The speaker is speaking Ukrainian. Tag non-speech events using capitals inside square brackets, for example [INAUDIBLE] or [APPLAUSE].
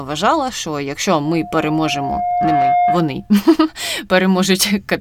вважала, що якщо ми переможемо, не ми, вони [LAUGHS] переможуть